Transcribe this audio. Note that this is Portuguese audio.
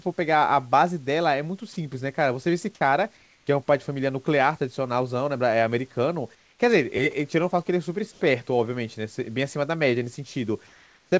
for pegar a base dela, é muito simples, né, cara? Você vê esse cara que é um pai de família nuclear, tradicionalzão, né? bra- É americano. Quer dizer, ele, ele tirando o fato que ele é super esperto, obviamente, né? se- Bem acima da média nesse sentido. Você